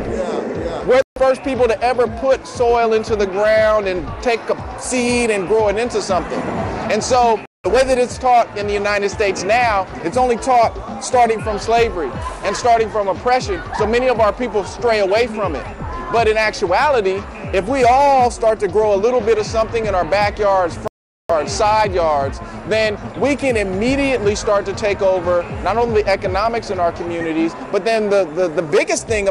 We're first people to ever put soil into the ground and take a seed and grow it into something. And so the way that it's taught in the United States now, it's only taught starting from slavery and starting from oppression. So many of our people stray away from it. But in actuality, if we all start to grow a little bit of something in our backyards, front yards, side yards, then we can immediately start to take over not only the economics in our communities, but then the, the, the biggest thing